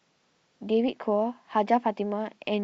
David Kwo Hajjah Fatimah and